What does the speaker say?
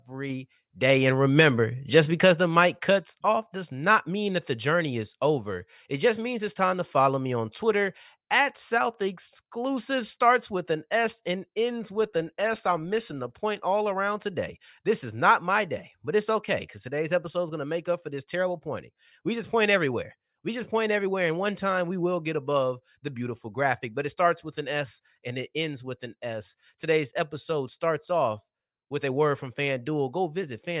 every day. And remember, just because the mic cuts off does not mean that the journey is over. It just means it's time to follow me on Twitter at South Exclusive. Starts with an S and ends with an S. I'm missing the point all around today. This is not my day, but it's okay because today's episode is going to make up for this terrible pointing. We just point everywhere. We just point everywhere, and one time we will get above the beautiful graphic, but it starts with an S and it ends with an S. Today's episode starts off with a word from FanDuel. Go visit